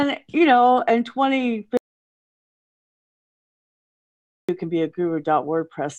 you know, in 2015, too can be a guru.wordpress.com,